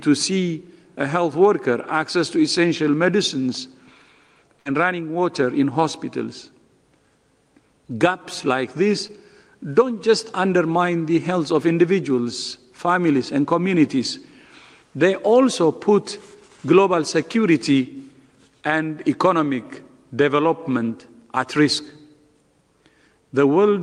to see a health worker, access to essential medicines, and running water in hospitals. Gaps like this don't just undermine the health of individuals, families, and communities. They also put global security and economic development at risk. The world